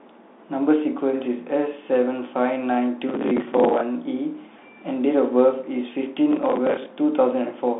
Number sequence IS S seven five nine two three four one E and Date of birth IS fifteen August two thousand and four